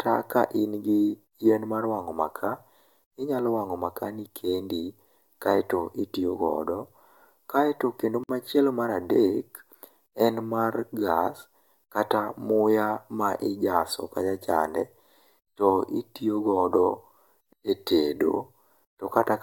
ka in gi yien mar wang'o maka, inyalo wang'o makani kendi kaeto itiyo godo. Kaeto kendo machielo mar adek en mar gas kata muya ma ijaso kacha chande to itiyo godo etedo to mkata